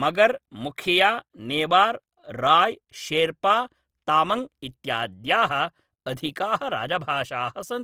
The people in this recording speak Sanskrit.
मगर्, मुखिया, नेवार्, राय्, शेर्पा, तामाङ्ग् इत्याद्याः अधिकाः राजभाषाः सन्ति।